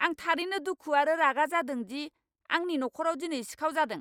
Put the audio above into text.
आं थारैनो दुखु आरो रागा जादों दि आंनि नखराव दिनै सिखाव जादों।